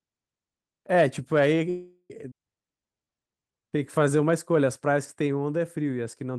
É, tipo, aí tem que fazer uma escolha. As praias que tem onda é frio e as que não